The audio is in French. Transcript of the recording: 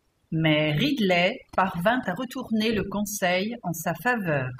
Mais Ridley parvient à retourner le Conseil en sa faveur.